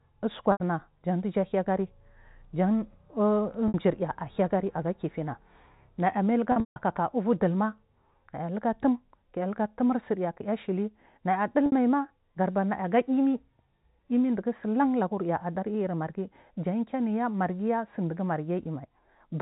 uskurnajam ɗijashiy gari jam girya ahygar i agakifina naya main gaba kekon ullhudulma naya liga latum sirya ashiw naya chi maima gadabarna yaga mi imi duga sulan ulagur ya tan kenuya margiya tsuɗugu margi any mai